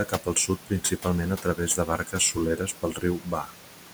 cap al sud principalment a través de barques soleres pel riu Váh.